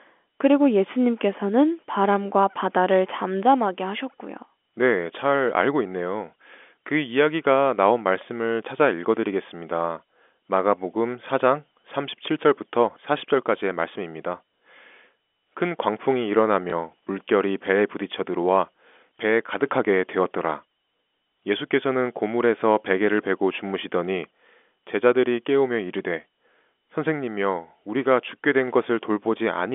그리고 예수님께서는 바람과 바다를 잠잠하게 하셨고요. 네, 잘 알고 있네요. 그 이야기가 나온 말씀을 찾아 읽어드리겠습니다. 마가복음 4장 37절부터 40절까지의 말씀입니다. 큰 광풍이 일어나며 물결이 배에 부딪혀 들어와 배에 가득하게 되었더라. 예수께서는 고물에서 베개를 베고 주무시더니 제자들이 깨우며 이르되 선생님이여 우리가 죽게 된 것을 돌보지